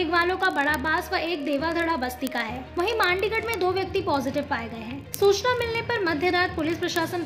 मेघवालों का बड़ा बास व एक देवाधड़ा बस्ती का है वहीं मांडीगढ़ में दो व्यक्ति पॉजिटिव पाए गए हैं सूचना मिलने पर मध्य रात पुलिस प्रशासन